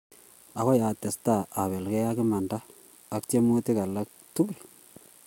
"Agoi atestai abelge ak imanda ak tiemutik alak tugul.